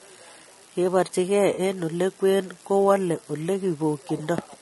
Keborchingee en ole kwen, kowole ole kibokyindoo